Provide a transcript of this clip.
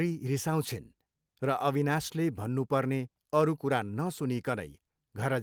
रिसाउँछिन् र अविनाशले भन्नु पर्ने अरू कुरा नसुनिकनै घर